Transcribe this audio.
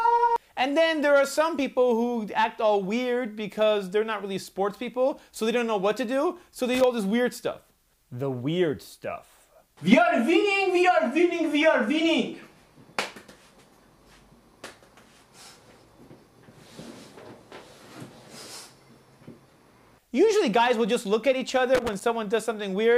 And then there are some people who act all weird because they're not really sports people, so they don't know what to do, so they do all this weird stuff. The weird stuff. We are winning, we are winning, we are winning! Usually, guys will just look at each other when someone does something weird,